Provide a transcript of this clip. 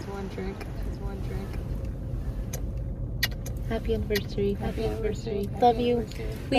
That's one drink. Happy anniversary. Happy anniversary.